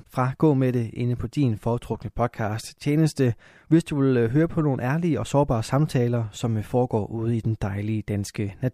fra Gå med det inde på din foretrukne podcast tjeneste, hvis du vil øh, høre på nogle ærlige og sårbare samtaler, som øh, foregår ude i den dejlige danske